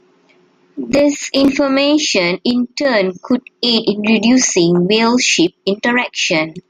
This information in turn could aid in reducing whale-ship interactions.